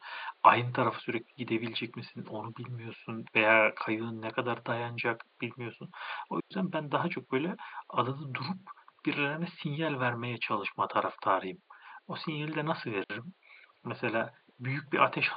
Aynı tarafa sürekli gidebilecek misin onu bilmiyorsun veya kayığın ne kadar dayanacak bilmiyorsun. O yüzden ben daha çok böyle adada durup birilerine sinyal vermeye çalışma taraftarıyım. O sinyali de nasıl veririm? Mesela büyük bir ateş